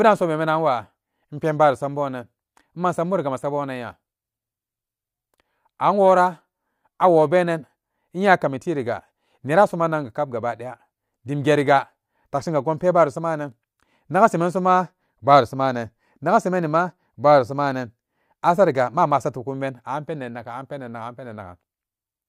nebudan insop yemananwa inpe inbaro sambunnan masamburiga masabunan nya anwora awo benan innye akami tii riga nera asamunanga kap gaba daya dim geriga takshingo gonpe baro samanan ndaseman soma bara sama nan nagaseman soma baro samunan asariga ma'ama asa tuddun ben an penden nagan an penden nagan an penden nagan